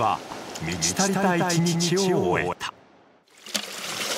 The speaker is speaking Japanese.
は満ち足りた一日を終えた